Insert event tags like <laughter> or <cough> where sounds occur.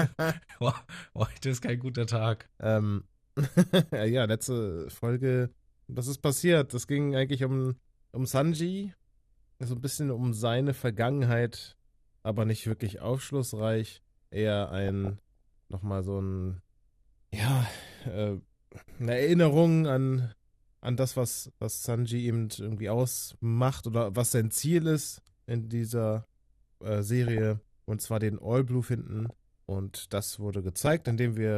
<laughs> heute ist kein guter Tag. Ähm, <laughs> ja, letzte Folge. Was ist passiert? Das ging eigentlich um, um Sanji. So ein bisschen um seine Vergangenheit, aber nicht wirklich aufschlussreich. Eher ein, nochmal so ein, ja, äh, eine Erinnerung an, an das, was, was Sanji eben irgendwie ausmacht oder was sein Ziel ist in dieser äh, Serie und zwar den All Blue finden. Und das wurde gezeigt, indem wir